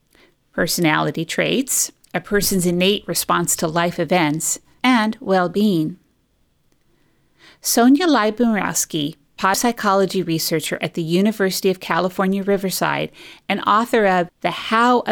Personality traits, a person's innate response to life events, and well being. Sonja Lyubomirsky, positive psychology researcher at the University of California, Riverside, and author of The How of